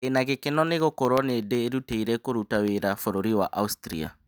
Ndĩna gĩkeno nĩ gũkorwo nĩ ndĩrutĩire kũrutĩra wĩra bũrũri wa Austria